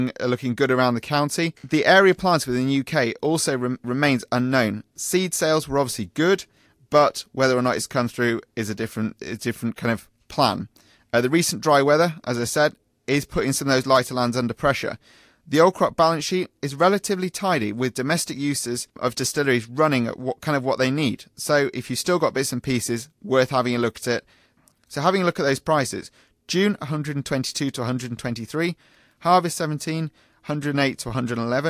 are uh, looking good around the county. The area planted within the UK also re- remains unknown. Seed sales were obviously good, but whether or not it's come through is a different a different kind of plan. Uh, the recent dry weather, as I said, is putting some of those lighter lands under pressure. The old crop balance sheet is relatively tidy with domestic uses of distilleries running at what kind of what they need. So if you've still got bits and pieces, worth having a look at it. So having a look at those prices, June 122 to 123, harvest 17, 108 to 111,